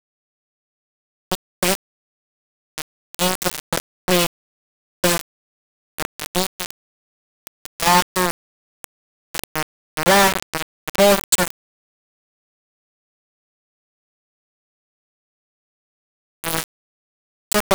injo ni itte, warna eja, le'leng, pute, warna didi, warna gahu, war-warna lango-lango, warna moncong, warna warna